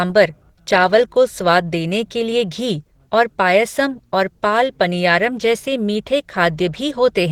सांबर, चावल को स्वाद देने के लिए घी, और पायसम और पाल पनियारम जैसे मीठे खाद्य भी होते